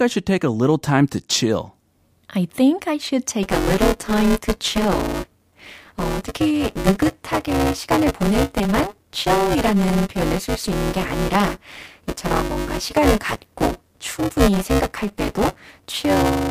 I should take a little time to chill. I think I should take a little time to chill. 어, 특히 느긋하게 시간을 보낼 때만 chill이라는 표현을 쓸 수 있는 게 아니라 이처럼 뭔가 시간을 갖고 충분히 생각할 때도 chill이라는